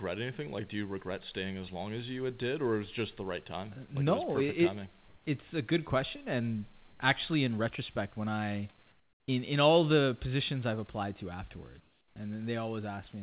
anything? Like, do you regret staying as long as you did, or is just the right time? Uh, like, no, it it, it's a good question, and actually, in retrospect, when I in in all the positions I've applied to afterwards, and then they always ask me